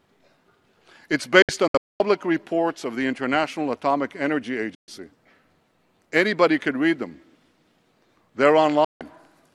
It's based on the public reports of the International Atomic Energy Agency. Anybody could read them. They're online.